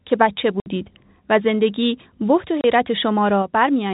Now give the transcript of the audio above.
که بچه بودید و زندگی بحت و حیرت شما را برمیانگیخت